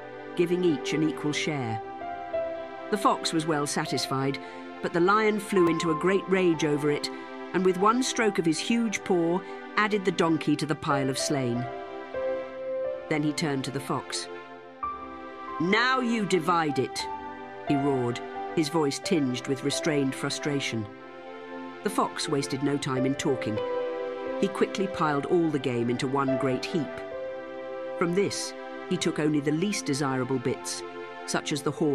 giving each an equal share. The fox was well satisfied, but the lion flew into a great rage over it, and with one stroke of his huge paw, added the donkey to the pile of slain. Then he turned to the fox. Now you divide it, he roared, his voice tinged with restrained frustration. The fox wasted no time in talking. He quickly piled all the game into one great heap. From this, he took only the least desirable bits, such as the horns